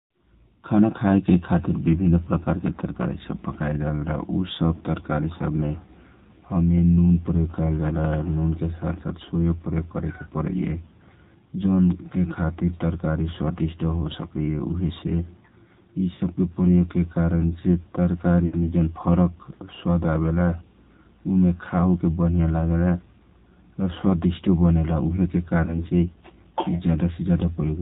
खाना खाए के खातीर विभिनन प्रकारके तरकारी सब पकाए जवेला उसब तरकारी सबमे नुन प्रयोग जावेला ओकार साथ साथ सोया तेल प्रयोग होवेला जौन कारण छे तरकारी स्वदीष्ट हो सकाइए उहे से यि सब के प्रयोग से जे तरकारी जे फरक आवेला आ स्वदिष्ट बनेला आ जयदा प्रयोग